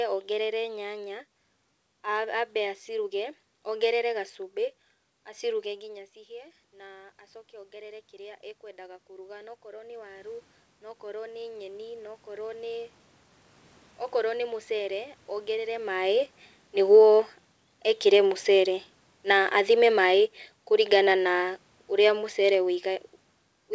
ongerere nyanya, ambe aciruge, ongerere gacumbĩ, aciruge nginya cihĩe, na acoke ongerere kĩrĩa ekwendaga kũruga. Nokorwo nĩ waru, nokorwo nĩ nyeni, nokorwo nĩ, okorwo nĩ mũcere, ongerere maĩ, nĩguo ekĩre mũcere, na athime maĩ kũringana na ũrĩa mũcere wĩiga